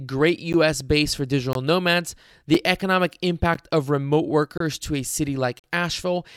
great US base for digital nomads, the economic impact of remote workers to a city like Asheville,